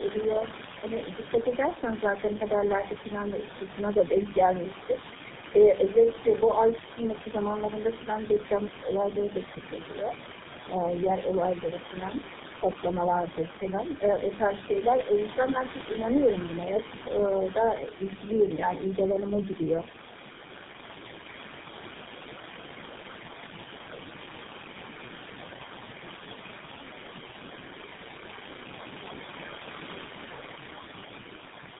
oluyor. Hani dikkat edersen zaten haberlerde falan da işte sana da denk gelmiştir. Ee, özellikle bu ay tutulması zamanlarında falan deprem olayları da çok oluyor. Ee, yer olayları falan patlamalardır falan e, o tarz şeyler. O yüzden ben çok inanıyorum buna ya çok e, da ilgiliyim yani ilgi alanıma giriyor.